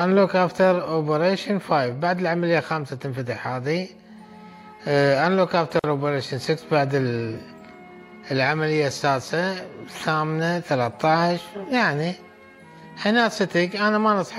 انلوك افتر اوبريشن فايف بعد العملية خمسة تنفتح هذه انلوك افتر اوبريشن 6 بعد ال العملية السادسة الثامنة 13 يعني هنا سيتنج أنا ما نصحك